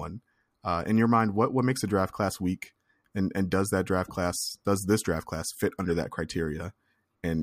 one. Uh, in your mind, what, what makes a draft class weak? And, and does that draft class, does this draft class fit under that criteria? And